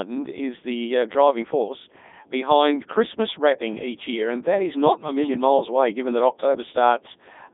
is the uh, driving force behind Christmas wrapping each year, and that is not a million miles away, given that October starts